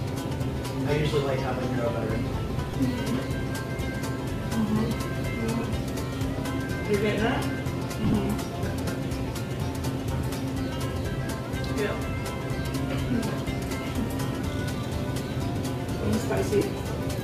I usually like jalapeno better. Mm -hmm. Mm -hmm. You getting that? Mm -hmm. Yeah. Mm -hmm. spicy.